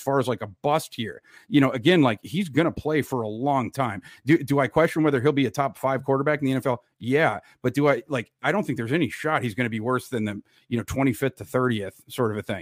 far as like a bust here. You know, again, like he's going to play for a long time. Do, do I question whether he'll be a top five quarterback in the NFL? Yeah, but do I like? I don't think there's any shot he's going to be worse than the you know 25th to 30th sort of a thing.